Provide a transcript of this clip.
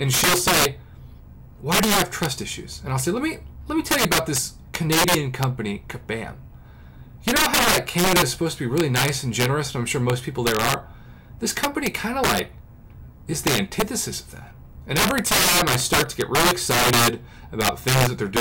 And she'll say, Why do you have trust issues? And I'll say, Let me let me tell you about this Canadian company, Kabam. You know how like Canada is supposed to be really nice and generous, and I'm sure most people there are? This company kind of like is the antithesis of that. And every time I start to get real excited about things that they're doing